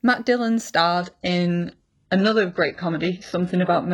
Matt Dillon starred in another great comedy, Something About